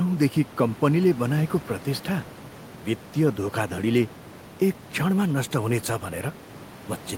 वर्षौँदेखि कम्पनीले बनाएको प्रतिष्ठा वित्तीय धोखाधडीले एक क्षणमा नष्ट हुनेछ भनेर म